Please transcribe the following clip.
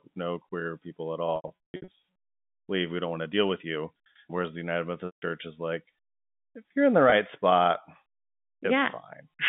no queer people at all. Please leave. We don't want to deal with you. Whereas the United Methodist Church is like, if you're in the right spot, it's yeah. fine.